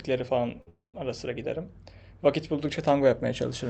falan ara sıra giderim. Vakit buldukça tango yapmaya çalışırım